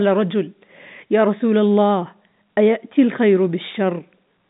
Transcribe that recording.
رجل: يا رسول الله أيأتي الخير بالشر؟